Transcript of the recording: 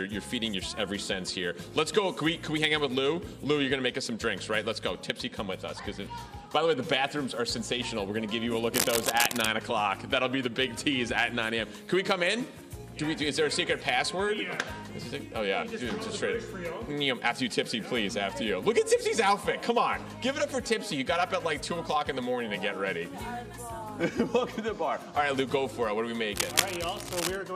you're feeding your every sense here. Let's go. Can we, can we hang out with Lou? Lou, you're going to make us some drinks, right? Let's go. Tipsy, come with us. because. By the way, the bathrooms are sensational. We're going to give you a look at those at 9 o'clock. That'll be the big tease at 9 a.m. Can we come in? Do we, do, is there a secret password? Yeah. oh yeah, just, Dude, just straight. After you, Tipsy, please. After you. Look at Tipsy's outfit. Come on, give it up for Tipsy. You got up at like two o'clock in the morning to get ready. Welcome to the bar. All right, Luke, go for it. What are we making? All right, y'all. So we're going